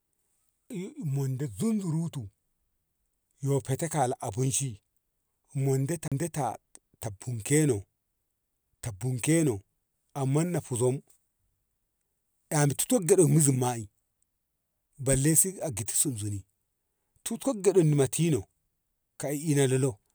monde zunzurutu yo fete kala abinci mondayy ta bunke no ta bunke no amma na fuzom tutot gedem muzim ma i balle kituk zuni titot gedom ma tino ka ina na lolo